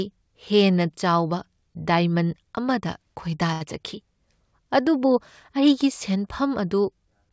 ꯍꯦꯟꯅ ꯆꯥꯎꯕ ꯗꯥꯏꯃꯟ ꯑꯃꯗ ꯈꯣꯏꯗꯥꯖꯈꯤ, ꯑꯗꯨꯕꯨ ꯑꯩꯒꯤ ꯁꯦꯟꯐꯝ ꯑꯗꯨ